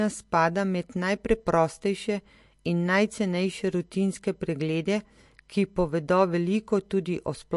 spada med najpreprostejše in najcenejše rutinske preglede, ki povedo veliko tudi o